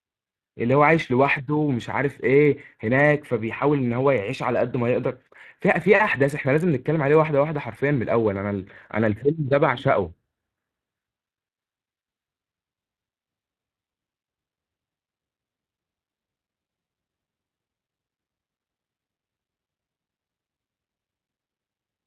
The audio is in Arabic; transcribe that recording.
اللي هو عايش لوحده ومش عارف ايه هناك فبيحاول ان هو يعيش على قد ما يقدر في في احداث احنا لازم نتكلم عليه واحده واحده حرفيا من الاول انا ال- انا الفيلم ده بعشقه